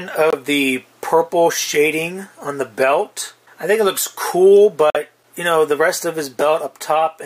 of the purple shading on the belt. I think it looks cool, but, you know, the rest of his belt up top